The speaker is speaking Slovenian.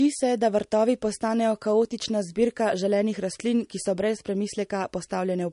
se, da vrtovi postanejo kaotična zbirka želenih rastlin, ki so brez premisleka postavljene